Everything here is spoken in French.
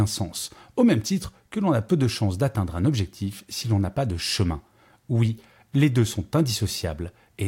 sens, au même titre que l'on a peu de chances d'atteindre un objectif si l'on n'a pas de chemin. Oui, les deux sont indissociables et